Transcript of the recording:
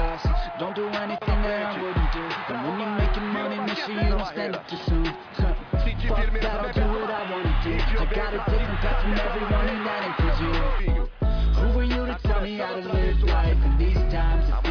boss Don't do anything that I would and when you're making money, make sure you don't spend it too soon. Fuck that, I'll do what I wanna do. I got a different path from everyone, and that includes you. Who are you to tell me how to live life? In these times it